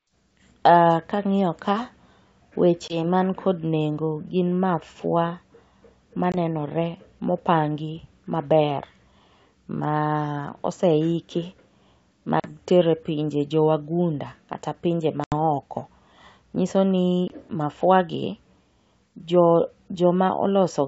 Kang'iyo ka, weche man kod nengo gin mafua, ma nenore mopangi maber ma oseiki mar tero e pinje jo wagunda kata pinje ma oko. Nyiso ni, mafuagi joma olosogi